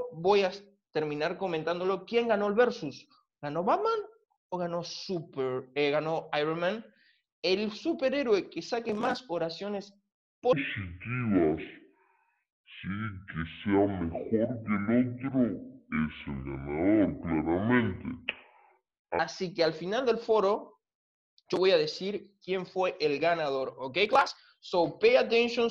voy a terminar comentándolo. ¿Quién ganó el versus? ¿Ganó Batman o ganó Super, eh, ganó Iron Man? el superhéroe que saque más oraciones positivas, ¿sí? que sea mejor que el otro, es el ganador, claramente. Así que al final del foro, yo voy a decir quién fue el ganador, ¿ok, class? So, pay attention,